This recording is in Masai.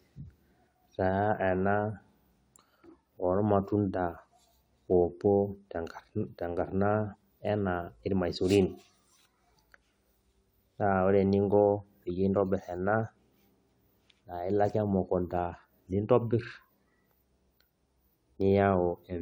taa ena ormatunda opuo tenkarna enaa irmaisurin. Naa ore eninko peyie intobir ena, naa ilo ake emukunda nintobir, niyau